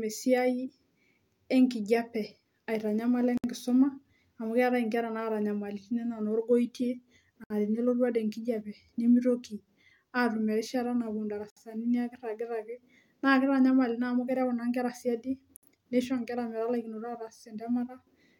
esiai enkijape aitanyamala enkisuma amu keetae inkera naata inyamalitin enaa inorgoitie atenelotu ade enkijiape nemitoki atum erishata napuo indarasani nia kirragita ake naa kitanyamal ina mu kereu ina inkera siadi nisho inkera metalaikinoto ataas entemata